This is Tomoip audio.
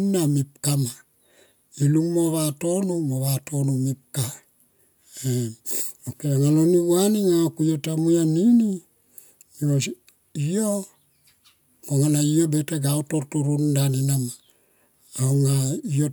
mepka ma i lung mo vatono mepka ma em ok alone va ning ku yo ta mui anini yo konga na yo be ta go utor toro ndan ena ma aunga yo